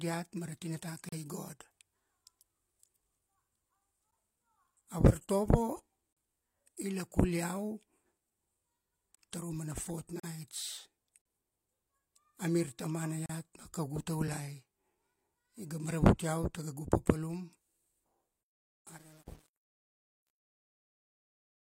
diat mara tinata kai God. A vartovo, ila kul iau, tara umana fortnights. A mir tamana iat ma kaugu taulai. Iga, maravut iau tara ta kaugu papalum, ara Navunaram Primary School.